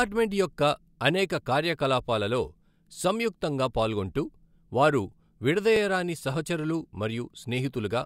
department యొక్క అనేక కార్యకలాపాలలో సంయుక్తంగా పాల్గొంటూ, వారు విడదీయరాని సహచరులు మరియు స్నేహితులుగా